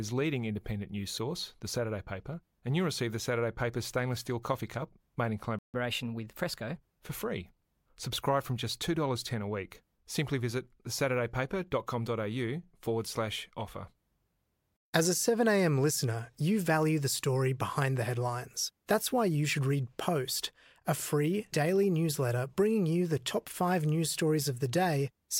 leading independent news source, The Saturday Paper, and you'll receive The Saturday Paper's stainless steel coffee cup, made in collaboration with Fresco, for free. Subscribe from just $2.10 a week. Simply visit thesaturdaypaper.com.au forward slash offer. As a 7am listener, you value the story behind the headlines. That's why you should read Post, a free daily newsletter bringing you the top five news stories of the day,